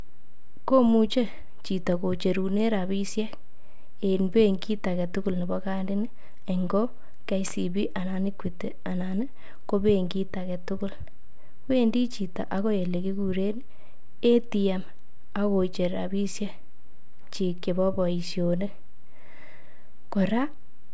komuche chito kocherunen rabishek en bengit age tugul nebo kadini, ngo KCB anan ko Equity anan ii ko benit age tugul. Wendi chito agoi ele kiguren ATM ak kocher rabinikyik chebo boisionik. Kora